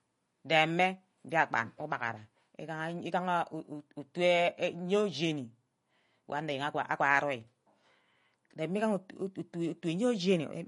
deme biakpan ubaghara igaha utu oye jeni wor anor eyen aqua-qui, demeigaha utu wor jeni ga